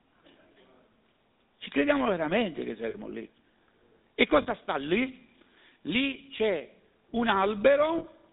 Ci crediamo veramente che saremo lì? E cosa sta lì? Lì c'è un albero